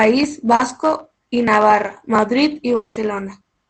País Vasco y Navarra, Madrid y Barcelona.